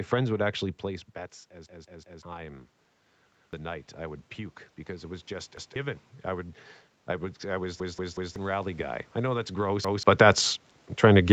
friends would actually place bets as to what time of the night I would puke because it was just a given. I would, I would, I was like a puke and rally guy. I know that's gross, but that's I'm trying to give